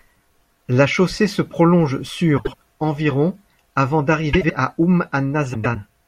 La chaussée se prolonge sur environ avant d'arriver à Umm an Nasan.